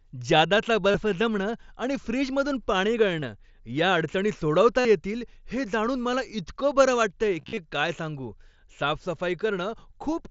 जादाचा बर्फ जमणं आणि फ्रीजमधून पाणी गळणं या अडचणी सोडवता येतील हे जाणून मला इतकं बरं वाटतंय की काय सांगू! साफसफाई करणं खूप